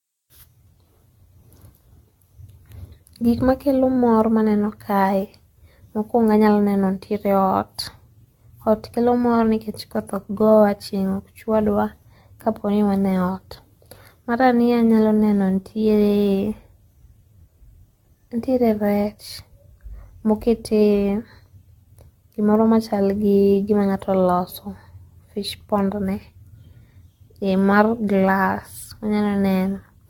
Gik makelo mor ma aneno kae mokuongo' anyalo neno nitire ot , ot kelo mor nikech koth ok gowa aching' ok chwadwa ka poni wanie ot , marariyo anyalo neno nitie nitiere rech mokete gimoro machalni gimangato oloso fishpondne mar glass manyalo neno